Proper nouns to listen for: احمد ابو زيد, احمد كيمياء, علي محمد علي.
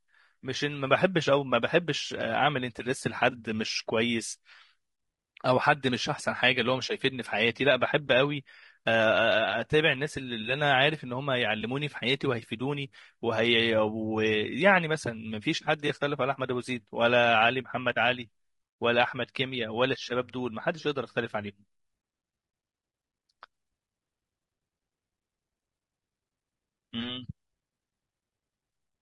مش إن ما بحبش او ما بحبش آه، اعمل انترست لحد مش كويس او حد مش احسن حاجه اللي هو مش هيفيدني في حياتي لا بحب قوي اتابع الناس اللي اللي انا عارف ان هم هيعلموني في حياتي وهيفيدوني وهي ويعني مثلا ما فيش حد يختلف على احمد ابو زيد ولا علي محمد علي ولا احمد كيمياء ولا الشباب دول ما حدش يقدر يختلف عليهم مم.